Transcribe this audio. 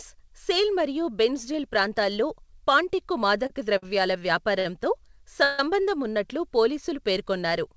Sale మరియు Bairnsdale ప్రాంతాల్లో పాంటిక్కు మాదకద్రవ్యాల వ్యాపారంతో, సంబంధం ఉన్నట్లు పోలీసులు పేర్కొన్నారు.